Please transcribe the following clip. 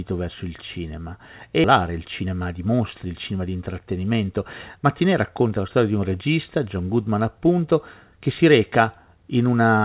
verso il cinema? È il popolare, il cinema di mostri, il cinema di intrattenimento. Mattinè racconta la storia di un regista, John Goodman appunto, che si reca in una